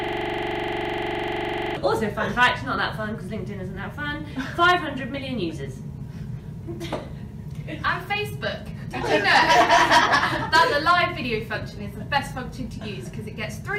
don't. also fun fact, not that fun because LinkedIn isn't that fun. 500 million users. and Facebook. Did you know that the live video function is the best function to use because it gets three